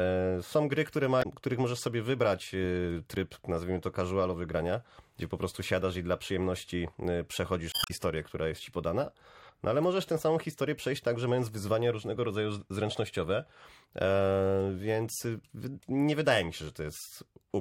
E, są gry, które mają, których możesz sobie wybrać e, tryb, nazwijmy to casualowy grania, gdzie po prostu siadasz i dla przyjemności e, przechodzisz historię, która jest ci podana, no ale możesz tę samą historię przejść także mając wyzwania różnego rodzaju zręcznościowe, więc nie wydaje mi się, że to jest